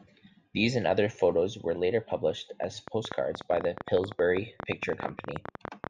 These and other photos were later published as postcards by the Pillsbury Picture Company.